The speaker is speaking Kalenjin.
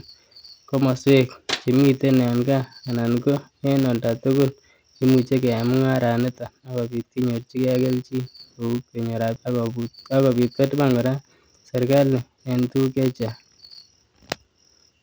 komoswek chemiten gaa anan ko en oltatugul eleimuche keyai mung'araniton akopit konyorchikee kelchin kou kenyor rapinik akopit kolipan rapinikab serikali en tuguk chechang.